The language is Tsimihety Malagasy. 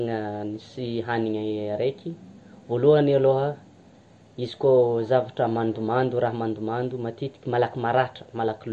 ny hanina araiky voalohany aloha izy koa zavatra mandomando, raha mandomando matetika malaky maratra, malaky